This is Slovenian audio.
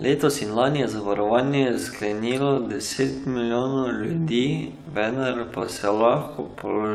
Letos in lani je zavarovanje sklenilo deset milijonov ljudi, vendar pa se lahko